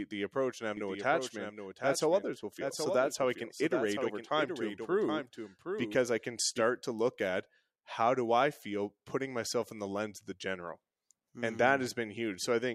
the approach and I have no attachment, that's how others will feel. So that's how I can iterate over time to improve because I can start to look at how do I feel putting myself in the lens of the general. Mm-hmm. And that mm. has been huge. So I think